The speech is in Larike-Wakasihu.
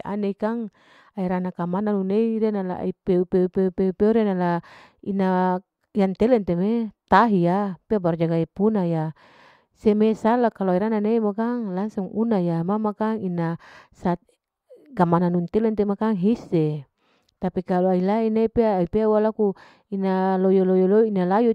ane kang rana kumana lunei, riya nala peu peu peu peu ria nala, inak telen teme tahiya, pe baru jaga'e puna ya, seme sala kalu irana nei bukang langsung una ya, ma ma kang ina kamana nun telente makang hise, tapi kalu hilae nei pea ai pea walau alaku ina loyo, loyo, loyo, ina layu